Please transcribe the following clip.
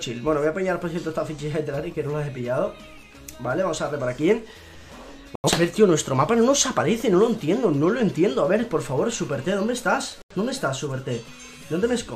chill. Bueno, voy a pillar, por cierto, esta ficha de que no las he pillado. Vale, vamos a ver para quién. a ver, tío, nuestro mapa no nos aparece, no lo entiendo, no lo entiendo. A ver, por favor, Super ¿dónde estás? ¿Dónde estás, Super T? ¿Dónde me escondas?